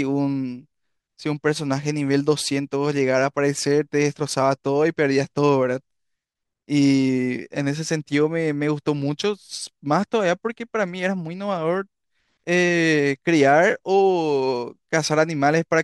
un si un personaje nivel 200 llegara a aparecer, te destrozaba todo y perdías todo, ¿verdad? Y en ese sentido me, me gustó mucho, s- más todavía porque para mí era muy innovador eh, criar o cazar animales para